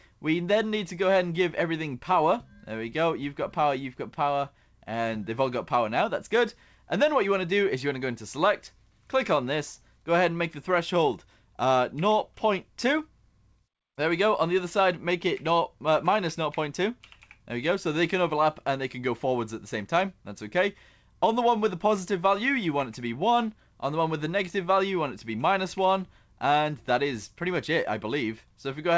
We then need to go ahead and give everything power. There we go. You've got power, you've got power, and they've all got power now. That's good. And then what you want to do is you want to go into select, click on this, go ahead and make the threshold uh, 0.2. There we go. On the other side, make it not, uh, minus 0.2. There we go. So they can overlap and they can go forwards at the same time. That's okay. On the one with the positive value, you want it to be 1. On the one with the negative value, you want it to be minus 1. And that is pretty much it, I believe. So if we go ahead